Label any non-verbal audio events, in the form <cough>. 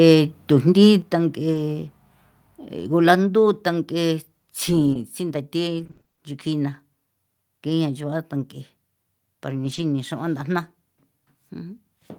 thujndi thank'e gulandu tank'e tsji tsindathe chekjina kian ncho a tank'e para nixi nixoan ndajna. <noise>